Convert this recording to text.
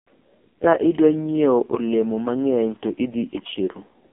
ka idwa nyiewo olemo mang'eny to idhi e chiro